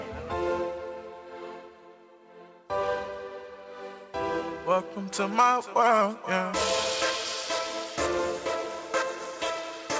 Welcome to my world, yeah.